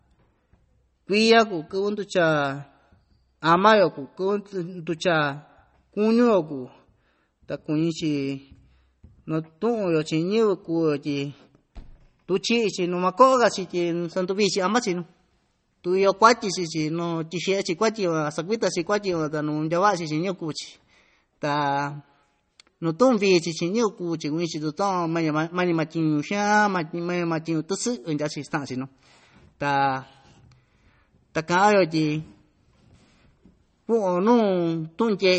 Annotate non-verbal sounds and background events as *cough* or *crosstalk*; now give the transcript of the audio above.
kuiya kuu kɨvɨ nduchaa ama‑yo kuu kɨvɨ *unintelligible* nducha kúñun‑yo kuu ta kuñi‑chi natu'un‑yo chi'in ñɨvɨ kuu‑yo tyi tu chi'i‑chi numako'o‑ka‑chi tyi sanduvii‑chi ama‑chi nu tu iyo kuatyi chii‑chi nu tyixe'e‑chi kuatyi van sakuita‑chi kuatyi van nakundyaa va'a‑chi chi'in ñɨvɨ kuu‑chi ta nutu'un vii‑chi chi'in ñɨvɨ kuu‑chi kuñi‑chi tu takuan mañi ma mañi ma tyiñu xan matyi mañi ma tyiñu tɨsɨ'ɨ ndyaa‑chi sta'an‑chi nuu ta taka'an‑yo tyi ku'von nuu tu'un ndyee